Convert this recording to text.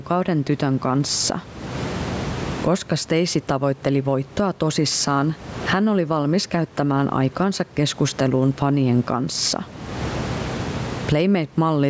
kuukauden tytön kanssa. Koska Stacy tavoitteli voittoa tosissaan, hän oli valmis käyttämään aikaansa keskusteluun fanien kanssa. Playmate-mallit